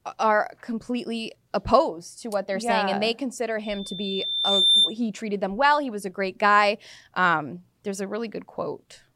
are completely opposed to what they're yeah. saying and they consider him to be a he treated them well, he was a great guy. Um, there's a really good quote